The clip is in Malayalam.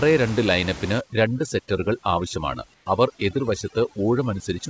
രണ്ട് ലൈനപ്പിന് രണ്ട് സെറ്ററുകൾ ആവശ്യമാണ്, അവർ എതിർവശത്ത് ഊഴമനുസരിച്ചു നില്കുന്നു.